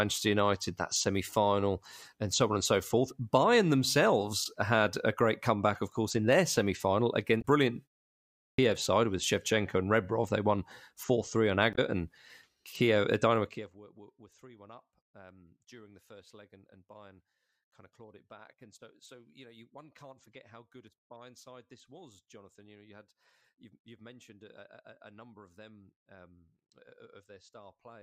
Manchester United, that semi final, and so on and so forth. Bayern themselves had a great comeback, of course, in their semi final against brilliant Kiev side with Shevchenko and Rebrov. They won 4 3 on aggregate, and Kiev, uh, Dynamo Kiev were, 3 1 up um, during the first leg, and, and Bayern kind of clawed it back. And so, so you know, you, one can't forget how good a Bayern side this was, Jonathan. You know, you had you've, you've mentioned a, a, a, number of them um, of their star players,